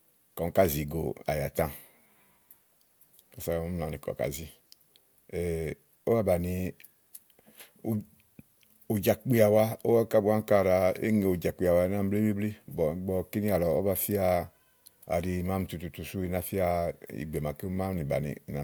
úni ká zìi go, àyàtã kása ú nà kɔkɔ bà yize ówó ba bàni ùjàkpiàwa ówo ká bù áŋka ɖàá ŋe ùjàpkiawa blíblíblí ígbɔ kínì àlɔ ówó bá fíaàa áɖi mami tututu sú í ná fía ìgbè màaké ú náamì bàni